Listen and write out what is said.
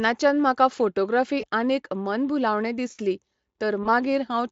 तेन्नाच्यान म्हाका फॉटोग्राफी आनीक मनभुलावणें दिसली तर मागीर हांव